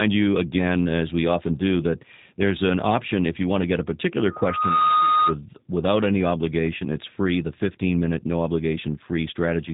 you again, as we often do, that there's an option if you want to get a particular question answered with without any obligation. It's free. The 15 minute no obligation free strategy